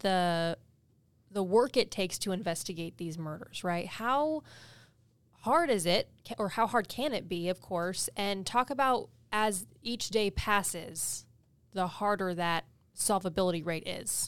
the the work it takes to investigate these murders, right? How hard is it, or how hard can it be, of course? And talk about as each day passes, the harder that solvability rate is.